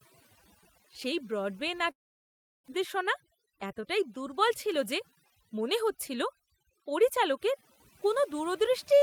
সেই ব্রডওয়ে নির্দেশনা এতটাই দুর্বল ছিল যে মনে হচ্ছিল পরিচালকের কোনও দূরদৃষ্টিই